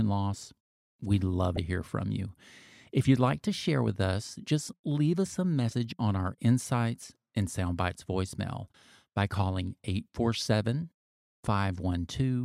loss? We'd love to hear from you. If you'd like to share with us, just leave us a message on our Insights and Soundbites voicemail by calling 847 512